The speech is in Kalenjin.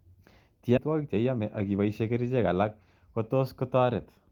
Tiem amitwokik che iame ak ipoishe kerichek alak ko tos taret.